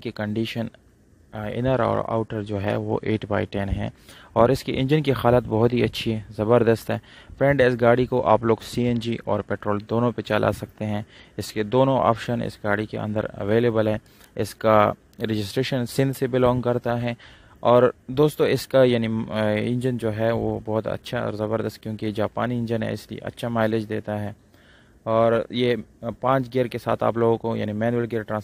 کی condition inner اور outer جو ہے وہ ایٹ بائی ٹین ہے اور اس کی انجن کی حالت بہت ہی اچھی ہے زبردست ہے فرینڈ اس گاڑی کو آپ لوگ سی این جی اور پیٹرول دونوں پہ چلا سکتے ہیں اس کے دونوں آپشن اس گاڑی کے اندر اویلیبل ہیں اس کا رجسٹریشن سندھ سے بلانگ کرتا ہے اور دوستو اس کا یعنی انجن جو ہے وہ بہت اچھا اور زبردست کیونکہ جاپانی انجن ہے اس لیے اچھا مائلیج دیتا ہے اور یہ پانچ گیئر کے ساتھ آپ لوگوں کو یعنی مینول گیئر